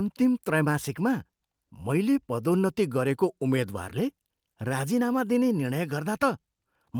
अन्तिम त्रैमासिकमा मैले पदोन्नति गरेको उम्मेद्वारले राजीनामा दिने निर्णय गर्दा त